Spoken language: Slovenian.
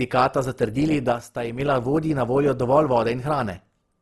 sindikata zatrdili, da sta imela vodji na voljo dovolj vode in hrane.